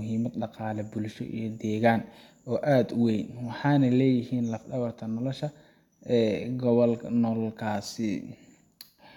muhiimad dhaqaale, bulsho iyo deegaan oo aad u weyn, waxaana ay yihiin laf-dhabarta nolosha dadka ku nool gobolladaas.